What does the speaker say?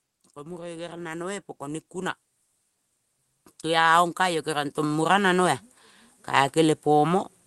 Ko mure gere nano mepo. Kone kuna toiaong kaio tong mura nanoa kae kelepomo